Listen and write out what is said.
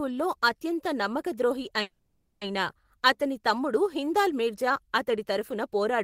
అత్యంత నమ్మకద్రోహి అయిన అతని తమ్ముడు హిందాల్ మీర్జా అతడి తరఫున పోరాడుతూ